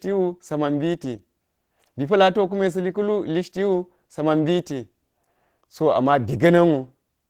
wu sa man mbiti bi pa̱lati kume sa̱li ka̱lu lishti wu sa ma̱n mbiti so ama bi ga̱na̱n wu